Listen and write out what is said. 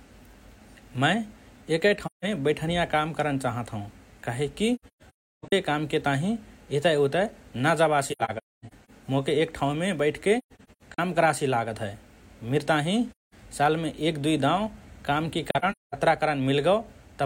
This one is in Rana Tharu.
मए एकए ठाउँमे बैठनिया काम करन चाहत हओं काहेकि मोके कामके ताहिँ इतएउतए ना जबसि लागत हए । मोके एक ठाउँमे बैठके काम करासि लागत हए । मिर ताहिँ सालमे एक, दुई दाओं काम कि कारण यात्रा करन मिलगओ त